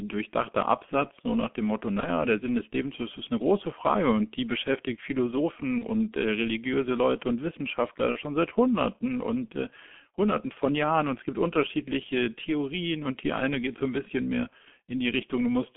durchdachter Absatz, so nach dem Motto, naja, der Sinn des Lebens ist, ist eine große Frage und die beschäftigt Philosophen und äh, religiöse Leute und Wissenschaftler schon seit Hunderten und äh, Hunderten von Jahren und es gibt unterschiedliche Theorien und die eine geht so ein bisschen mehr in die Richtung, du musst